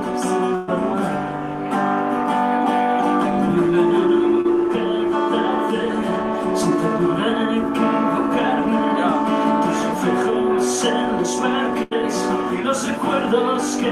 y sin palmar Yo no nunca tarde Sin terminar equivocarme Tus reflejos en los parques Los recuerdos que